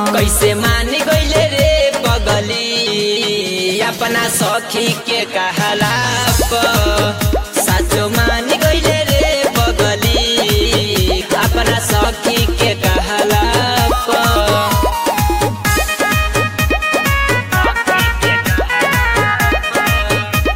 कैसे मान गईले रे पगली अपना सखी के कहला पो साचो मान गईले रे पगली अपना सखी